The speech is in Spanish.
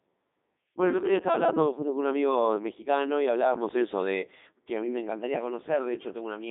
Bueno, el otro día estaba hablando justo con un amigo mexicano y hablábamos eso de que a mí me encantaría conocer. De hecho, tengo una amiga